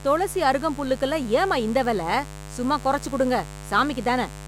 தொளசி அருகம்புல்லுக்கெல்லாம் ஏம்மா இந்த வெல? சும்மா குறச்சு கொடுங்க. சாமிக்குத் தான.